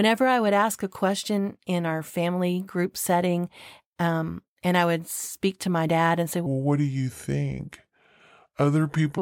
Whenever I would ask a question in our family group setting, um, and I would speak to my dad and say, Well, what do you think? Other people